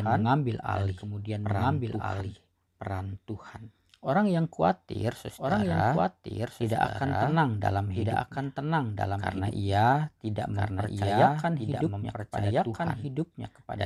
Tuhan, dan kemudian mengambil alih peran Tuhan. Orang yang khawatir, saudara, tidak akan tenang dalam hidupnya karena ia tidak mempercayakan hidupnya kepada